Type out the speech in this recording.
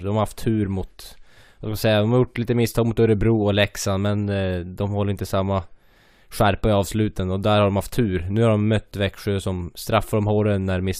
de har haft tur mot vad ska man säga, de har gjort lite misstag mot Örebro och Leksand men eh, de håller inte samma skärpa i avsluten och där har de haft tur. Nu har de mött Växjö som straffar de hårdare när